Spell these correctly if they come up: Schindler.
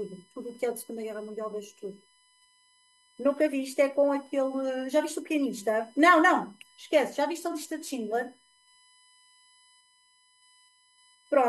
tudo. Tudo o que é da Segunda Guerra Mundial, vejo tudo. Nunca viste, é com aquele. Já viste o pianista? Não, não, esquece. Já viste a lista de Schindler?